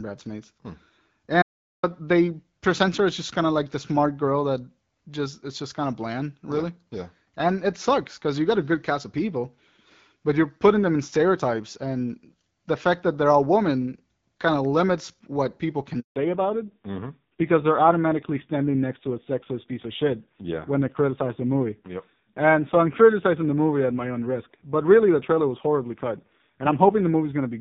Bridesmaids. Hmm. And but they present her as just kind of like the smart girl that just it's just kind of bland, really. yeah. yeah and it sucks because you got a good cast of people, but you're putting them in stereotypes, and the fact that they're all women kind of limits what people can say about it mm-hmm. because they're automatically standing next to a sexist piece of shit yeah. when they criticize the movie. Yep. And so I'm criticizing the movie at my own risk, but really the trailer was horribly cut, and I'm hoping the movie's gonna be